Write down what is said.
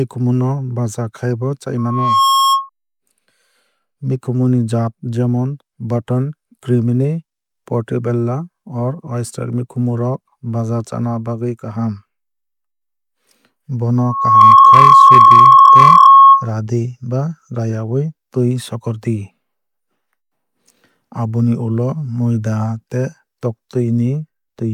Mikhumu no baja khai bo chawui mano. Mikhumu ni jaat jemon button cremini portobello or oyster mikhumu rok baja chana bagwui kaham. Bono kaham khai sudi tei radi ba raiyawui twui sokordi. Aboni ulo moida tei toktwui ni twui